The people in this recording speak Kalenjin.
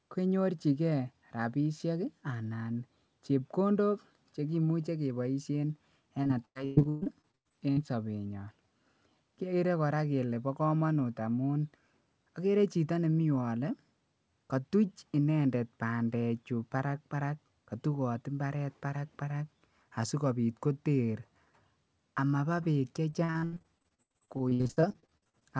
kenyorchigee rabishek anan chepkondook chegimuche keboishen en atkai tugul iih en sobeet nyoon, kegere koraa kele bo komonut amuun ogere chito nemii yuu ole kotuch inendet bandeechu barakbarak kotuboot mbareet barakbarak asigobiit koterr amaba beek chechang koyesoo